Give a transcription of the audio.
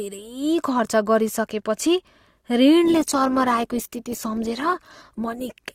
धेरै खर्च गरिसकेपछि ऋणले चर्मराएको स्थिति सम्झेर म निकै